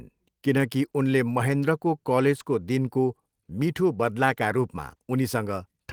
किनकि उनले महेन्द्रको कलेजको दिनको मिठो बदलाका रूपमा उनीसँग